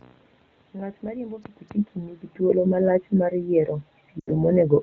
Ng'at ma riembo pikipiki nigi thuolo malach mar yiero monego